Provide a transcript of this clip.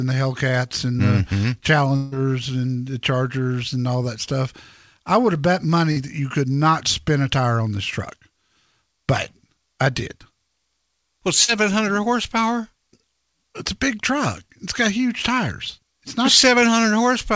in the Hellcats and mm-hmm. the Challengers and the Chargers and all that stuff. I would have bet money that you could not spin a tire on this truck, but I did. Well, 700 horsepower? It's a big truck. It's got huge tires. It's not 700 horsepower.